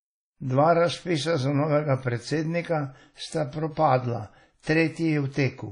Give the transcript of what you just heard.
Dva razpisa za novega predsednika sta propadla, tretji je v teku.